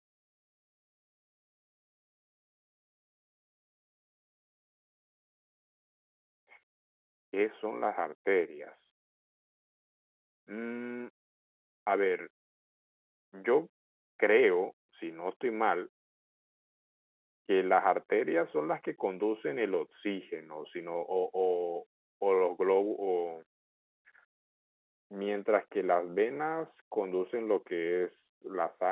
¿qué son las arterias? Mm, a ver, yo creo, si no estoy mal, que las arterias son las que conducen el oxígeno, sino, o, o, o los globos, o- mientras que las venas conducen lo que es la